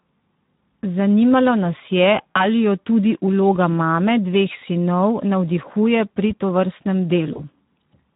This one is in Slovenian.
Zanimalo nas je, ali jo tudi vloga mame dveh sinov navdihuje pri tovrstnem delu?